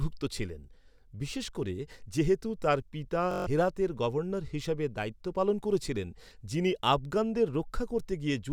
ছিলেন, বিশেষ করে যেহেতু তার পিতা হেরাতের গভর্নর হিসেবে দায়িত্ব পালন করেছিলেন যিনি আফগানদের রক্ষা করতে গিয়ে